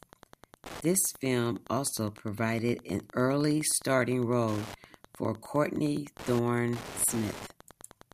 This film also provided an early starring role for Courtney Thorne-Smith.